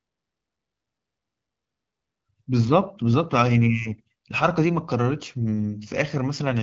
بالظبط بالظبط يعني الحركة دي ما اتكررتش م- في اخر مثلا